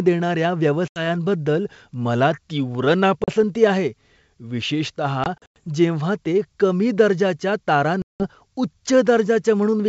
देणाऱ्या व्यवसायांबद्दल मला तीव्र नापसंती आहे, विशेषतः जेव्हा ते कमी दर्जाच्या तारांना उच्च दर्जाच्या म्हणून